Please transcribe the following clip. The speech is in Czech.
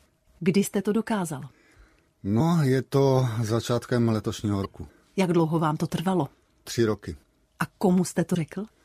Kdy jste to dokázal? No, je to začátkem letošního roku. Jak dlouho vám to trvalo? Tři roky. A komu jste to řekl?